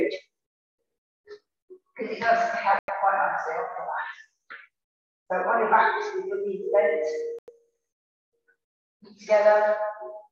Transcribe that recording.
bridge. Because it does help quite a nicely afterwards. So one of that is we put these legs together